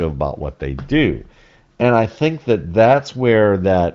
about what they do. And I think that that's where that